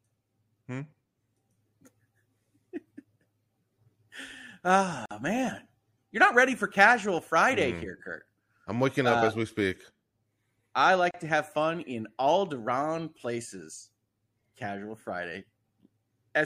Hmm. Ah, oh, man. You're not ready for casual Friday mm. here, Kirk. I'm waking up uh, as we speak. I like to have fun in all wrong places. Casual Friday.